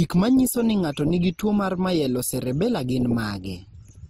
Gik manyiso ni ng'ato nigi tuwo mar Myelocerebellar gin mage?